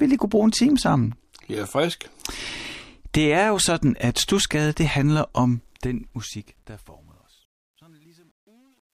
lige kunne bruge en time sammen. Jeg er frisk. Det er jo sådan, at Stusgade det handler om den musik, der formede os. Sådan ligesom ud